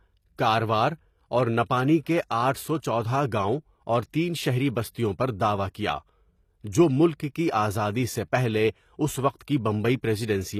کاروار اور نپانی کے آٹھ سو چودہ گاؤں اور تین شہری بستیوں پر دعویٰ کیا، جو ملک کی آزادی سے پہلے اس وقت کی بمبئی پریزیڈنسی